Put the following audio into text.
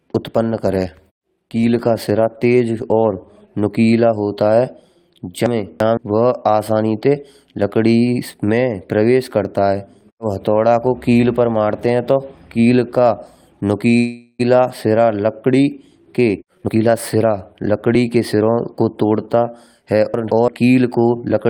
उत्पन्न करें। कील का शिरा तेज और नुकीला होता है जामे वह आसानी ते लकड़ी में प्रवेश करता है। वह हथौड़ा को कील पर मारते हैं तो कील का नुकीला शिरा लकड़ी के नुकीला शिरा लकड़ी के शिरो को तोड़ता है और कील को लकड़ी